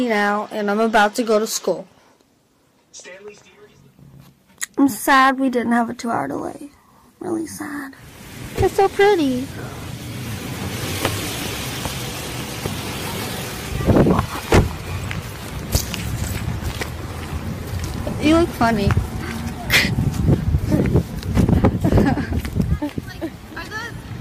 now, and I'm about to go to school. I'm sad we didn't have a two-hour delay. Really sad. It's so pretty. You look funny.